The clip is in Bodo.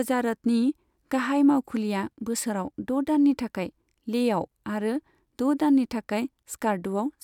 वजारतनि गाहाय मावखुलिया बोसोराव द' दाननि थाखाय लेहआव आरो द' दाननि थाखाय स्कार्दूआव